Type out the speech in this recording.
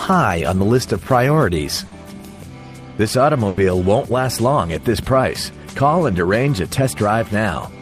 high on the list of priorities. This automobile won't last long at this price. Call and arrange a test drive now.